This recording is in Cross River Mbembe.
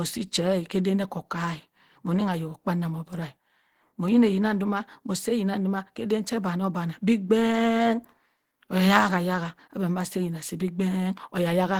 si che kay eden oka ka eh moh ayo kpamnang obira moh yineh eyina dama moh woheh eyinah duma moh woheh eyinah duma key den obanorbanah bi gben ẹ ẹ ẹ oya